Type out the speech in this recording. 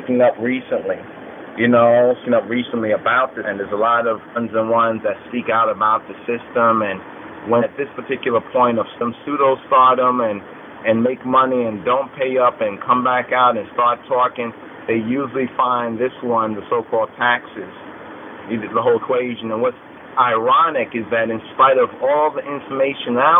speaking up recently, you know, speaking up recently about the and there's a lot of ones and ones that speak out about the system, and when at this particular point of pseudo stardom, and and make money and don't pay up and come back out and start talking, they usually find this one, the so-called taxes, the whole equation, and what's ironic is that in spite of all the information out